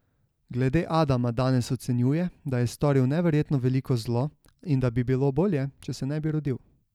Glede Adama danes ocenjuje, da je storil neverjetno veliko zlo in da bi bilo bolje, če se ne bi rodil.